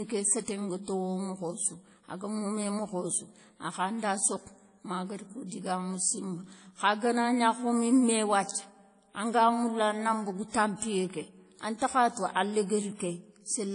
ké fété nga towo mokho sou, a ga moumé mokho sou, a kha nda sokhe ma guére kou digamou sime. Kha ga na nia khomi mé wathia, an ga moule an nan bougue tampiyé ké, an takha tou an léguéri ké, séle